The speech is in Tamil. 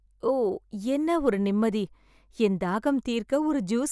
ஓ, என்ன ஒரு நிம்மதி! என் தாகம் தீர்க்க ஒரு ஜூஸ்